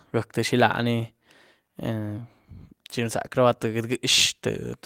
tïé xilaní chi runzac'raba tïé getgyiezh, tïé